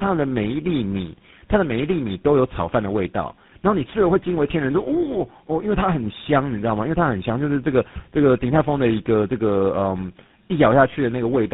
它的每一粒米，它的每一粒米都有炒饭的味道。然后你吃了会惊为天人，说：“哦哦，因为它很香，你知道吗？因为它很香，就是这个这个鼎泰丰的一个这个嗯。”一脚下去的那个味